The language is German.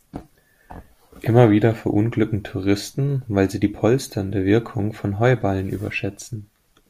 Immer wieder verunglücken Touristen, weil sie die polsternde Wirkung von Heuballen überschätzen.